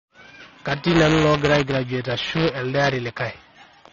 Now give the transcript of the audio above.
katii nanu loogira ai graduate ashu elde ari likae